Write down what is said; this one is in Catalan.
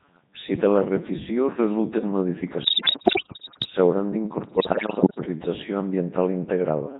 Si de la revisió resulten modificacions, s'hauran d'incorporar a l'autorització ambiental integrada.